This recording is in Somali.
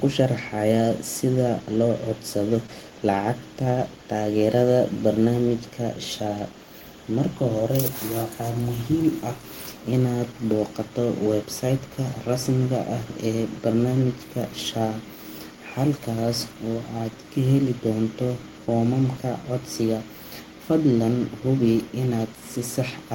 ku sharxayaa sida loo codsado lacagta taageerada barnaamijka SHA. Marka hore, waxaa muhiim ah inaad booqato website-ka rasmiga ah ee barnaamijka SHA, halkaas oo aad ka heli doonto foomamka codsiga. Fadlan hubi inaad si sax